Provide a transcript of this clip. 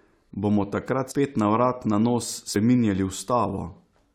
Bomo takrat spet na vrat na nos spreminjali ustavo?